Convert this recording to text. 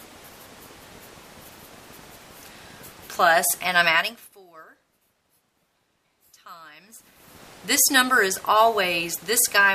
plus, and I'm adding 4 times, this number is always this guy